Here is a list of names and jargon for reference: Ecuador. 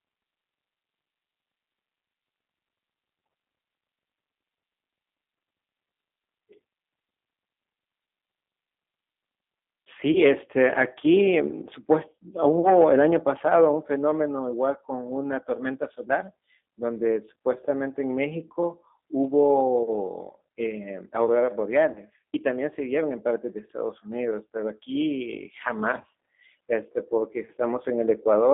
Sí, este, aquí mm, supuesto, hubo el año pasado un fenómeno igual con una tormenta solar, donde supuestamente en México hubo eh, auroras boreales y también se vieron en partes de Estados Unidos, pero aquí jamás, este, porque estamos en el Ecuador,